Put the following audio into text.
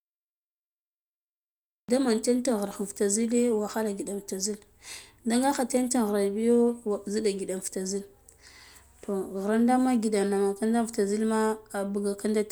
daman tanten ghre fata zile wahala fita zil nde ngakhe tenten ghne biyo ziɗa giɗa fut zil toh grindama ngiɗene ƙindaf ta zila ma abuga khinda